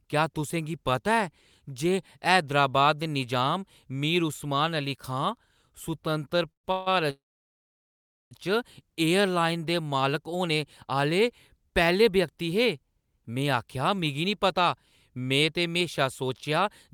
क्या तुसें गी पता ऐ जे हैदराबाद दे निज़ाम मीर उस्मान अली खान सुतंतर भारत च एयरलाइन दे मालक होने आह्‌ले पैह्‌ले व्यक्ति हे? में आखेआ, "मिगी नेईं पता। में ते म्हेशा सोचेआ